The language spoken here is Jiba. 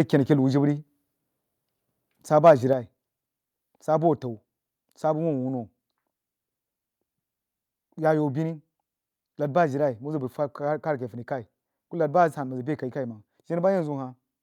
ken keh nau jibbə ri saba ajirenai, sa bəg atau, sa bəg wuh wunno, ya yau bini nad ba jirenai mau zəg bai fəg khad keh funni kai, ku nad ba asan məng jenna bah yanzu huh